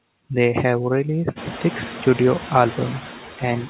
They have released six studio albums and